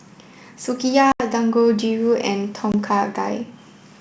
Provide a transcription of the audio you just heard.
Sukiyaki Dangojiru and Tom Kha Gai